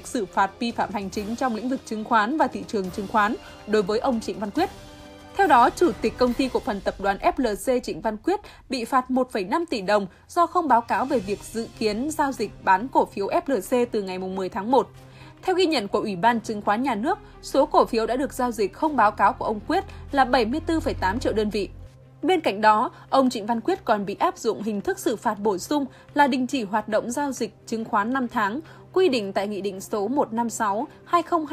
xử phạt vi phạm hành chính trong lĩnh vực chứng khoán và thị trường chứng khoán đối với ông Trịnh Văn Quyết, theo đó, Chủ tịch Công ty Cổ phần Tập đoàn FLC Trịnh Văn Quyết bị phạt 1,5 tỷ đồng do không báo cáo về việc dự kiến giao dịch bán cổ phiếu FLC từ ngày 10 tháng 1. Theo ghi nhận của Ủy ban Chứng khoán Nhà nước, số cổ phiếu đã được giao dịch không báo cáo của ông Quyết là 74,8 triệu đơn vị. Bên cạnh đó, ông Trịnh Văn Quyết còn bị áp dụng hình thức xử phạt bổ sung là đình chỉ hoạt động giao dịch chứng khoán 5 tháng, quy định tại Nghị định số